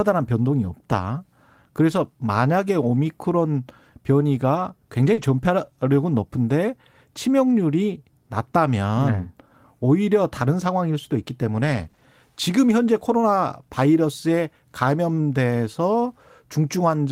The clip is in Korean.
커다란 변동이 없다. 그래서 만약에 오미크론 변이가 굉장히 전파력은 높은데 치명률이 낮다면 네. 오히려 다른 상황일 수도 있기 때문에 지금 현재 코로나 바이러스에 감염돼서 중증